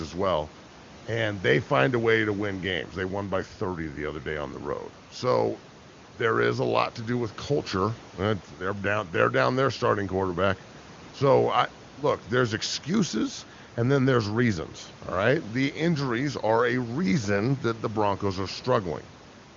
as well and they find a way to win games. They won by 30 the other day on the road. So there is a lot to do with culture. Uh, they're down they're down their starting quarterback. So I look, there's excuses and then there's reasons, all right? The injuries are a reason that the Broncos are struggling.